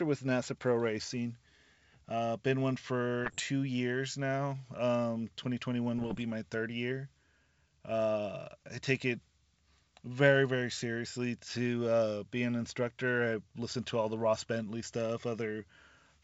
with NASA Pro Racing. Uh, been one for two years now. Um, 2021 will be my third year. Uh, I take it very, very seriously to uh, be an instructor. I listen to all the Ross Bentley stuff, other